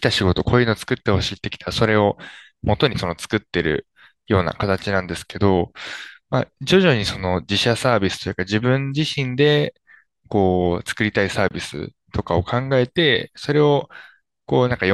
た仕事、こういうの作ってほしいってきたそれを元にその作ってるような形なんですけど、まあ、徐々にその自社サービスというか自分自身で、こう、作りたいサービスとかを考えて、それを、こう、なんか世